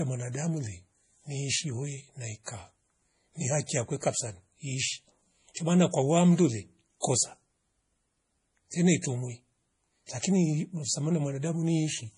ya mwanadamu le ni iishi woye naika ni yakia kwe kabisa ishi chumana kwa mndule kosa sene itumwi lakini musa samani ya mwanadamu ni ishi